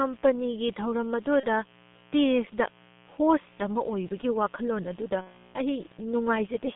ꯀꯝꯄꯅꯤꯒꯤ ꯊꯧꯔꯝ ꯑꯗꯨꯗ ꯁ꯭ꯇꯦꯖꯗ ꯍꯣꯁꯠ ꯑꯃ ꯑꯣꯏꯕꯒꯤ ꯋꯥꯈꯜꯂꯣꯟ ꯑꯗꯨꯗ ꯑꯩ ꯅꯨꯡꯉꯥꯏꯖꯗꯦ꯫